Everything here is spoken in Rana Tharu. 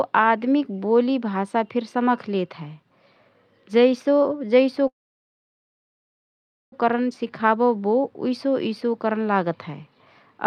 आदमिक बोलि भाषा फिर समखलेत हए । जैसो जैसो करन सिखाबओ बो उइसि उइसि करन लागत हए ।